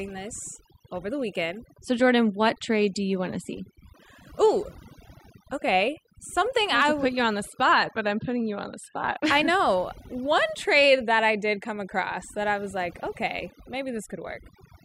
this over the weekend. So, Jordan, what trade do you want to see? Ooh, okay. Something I, I w- put you on the spot, but I'm putting you on the spot. I know. One trade that I did come across that I was like, okay, maybe this could work